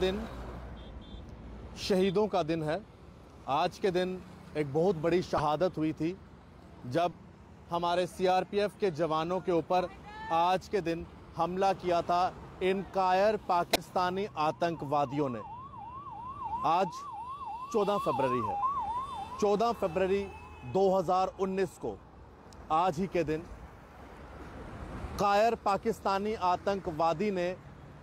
दिन शहीदों का दिन है आज के दिन एक बहुत बड़ी शहादत हुई थी जब हमारे सीआरपीएफ के जवानों के ऊपर आज के दिन हमला किया था इन कायर पाकिस्तानी आतंकवादियों ने आज 14 फरवरी है 14 फरवरी 2019 को आज ही के दिन कायर पाकिस्तानी आतंकवादी ने